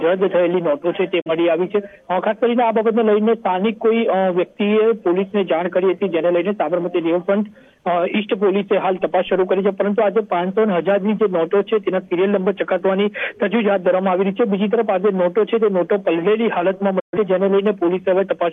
રદ થયેલી નોટો છે તે મળી આવી છે ખાસ કરીને આ બાબતને લઈને સ્થાનિક કોઈ વ્યક્તિએ પોલીસને જાણ કરી હતી જેને લઈને સાબરમતી રિવરફ્રન્ટ ઈસ્ટ પોલીસે હાલ તપાસ શરૂ કરી છે પરંતુ આજે પાંચસો ને હજારની જે નોટો છે તેના સિરિયલ નંબર ચકાસવાની તજવીજ હાથ ધરવામાં આવી રહી છે બીજી તરફ આજે નોટો છે તે નોટો પલળેલી હાલતમાં છે જેને લઈને પોલીસે હવે તપાસ